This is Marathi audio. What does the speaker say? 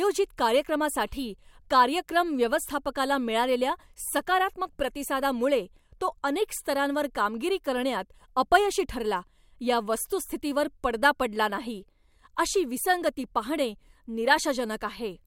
आयोजित कार्यक्रमासाठी कार्यक्रम व्यवस्थापकाला मिळालेल्या सकारात्मक प्रतिसादामुळे तो अनेक स्तरांवर कामगिरी करण्यात अपयशी ठरला या वस्तुस्थितीवर पडदा पडला नाही. अशी विसंगती पाहणे निराशाजनक आहे.